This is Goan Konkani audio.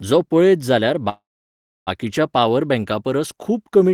जो पळयत जाल्यार बाकीच्या पावर बँकापरस खूब कमी